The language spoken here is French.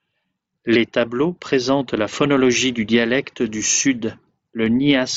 Les tableaux présentent la phonologie du dialecte du Sud, le nias